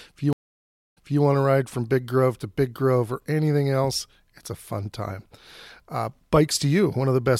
If you want to ride from Big Grove to Big Grove or anything else, it's a fun time. Uh, Bikes to You, one of the best